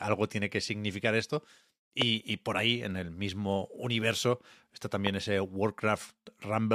algo tiene que significar esto. Y, por ahí, en el mismo universo, está también ese Warcraft Rumble